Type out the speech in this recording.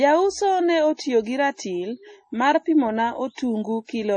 jauso ne otiyo gi ratil mar pimo na otungu kilo